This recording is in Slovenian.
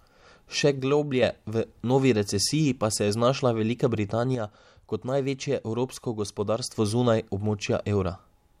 Še globlje v novi recesiji pa se je znašla Velika Britanija kot največje evropsko gospodarstvo zunaj območja evra.